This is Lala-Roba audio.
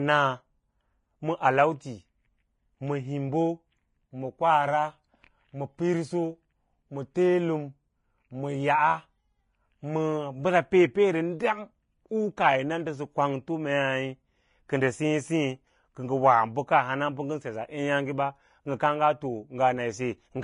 naa, ma alaute ma himbo ma kwalara ma pirso maa teelum ma yaꞌa mɛ mbəss peereɗem u kaah yi na ndəsə kwangto maí kə ndə sêě seẽ kə ngə wa bəka u ngən sesə a ûyǎǎge ba kə ngə kǎǎ ngaa to ngaa na yi se